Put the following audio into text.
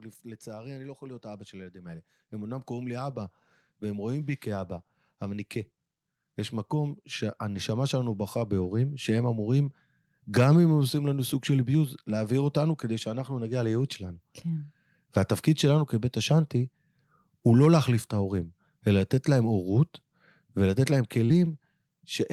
להחליף, לצערי אני לא יכול להיות האבא של הילדים האלה. הם אמנם קוראים לי אבא, והם רואים בי כאבא, אבל אני כ... יש מקום שהנשמה שלנו בחרה בהורים שהם אמורים גם אם הם עושים לנו סוג של abuse, להעביר אותנו כדי שאנחנו נגיע לייעוד שלנו. כן. והתפקיד שלנו כבית השנתי הוא לא להחליף את ההורים, אלא לתת להם הורות ולתת להם כלים שהם